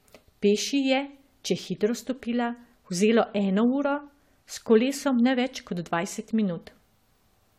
Peš ji je, če je hitro stopila, vzelo eno uro, s kolesom ne več kot dvajset minut.